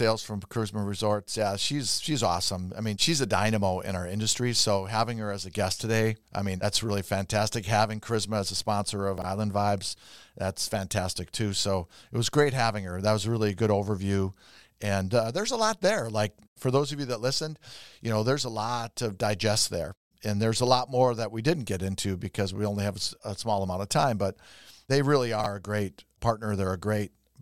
Sales from Karisma Resorts. Yeah, she's she's awesome. I mean, she's a dynamo in our industry. So having her as a guest today, I mean, that's really fantastic. Having Karisma as a sponsor of Island Vibes, that's fantastic too. So it was great having her. That was really a good overview. And uh, there's a lot there. Like for those of you that listened, you know, there's a lot to digest there. And there's a lot more that we didn't get into because we only have a small amount of time. But they really are a great partner. They're a great